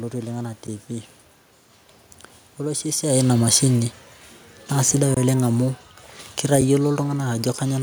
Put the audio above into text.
yioloti oleng' enaa tiifi. Yiolo oshi esiai ena mashini, naa sidai oleng' amu kitayiolo iltunganak ajo kainyoo